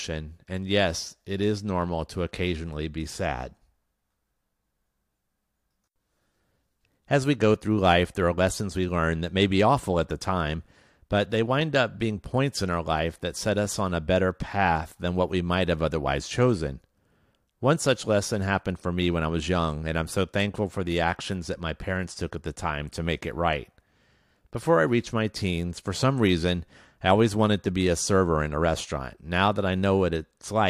emotion, and yes, it is normal to occasionally be sad. As we go through life, there are lessons we learn that may be awful at the time but they wind up being points in our life that set us on a better path than what we might have otherwise chosen. One such lesson happened for me when I was young, and I'm so thankful for the actions that my parents took at the time to make it right. Before I reached my teens, for some reason, I always wanted to be a server in a restaurant. Now that I know what it's like